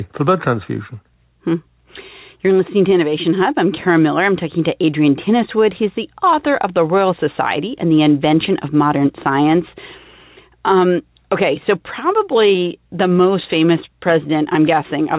for blood transfusion. Hmm. You're listening to Innovation Hub. I'm Kara Miller. I'm talking to Adrian Tinniswood. He's the author of The Royal Society and the Invention of Modern Science. Um, okay, so probably the most famous president, I'm guessing, of